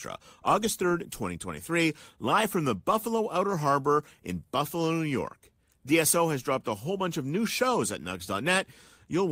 August 3rd, 2023, live from the Buffalo Outer Harbor in Buffalo, New York. DSO has dropped a whole bunch of new shows at nugs.net. You'll